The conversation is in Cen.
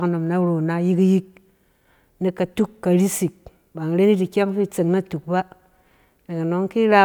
adakunom na ro na yikyik. nɛk katuk risik. ba in ren yit ikyɛng fi i tseng natuk bà. Nɛk anɔng, ki in ra